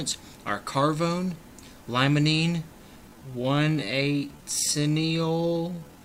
are carvone, limonene, 1,8-cineol,